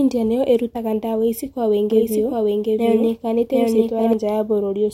India niyo irutaga dawa ici kwa wiingi biũ, nayo niikanitie gũcitwara njaa ya bũrũrĩ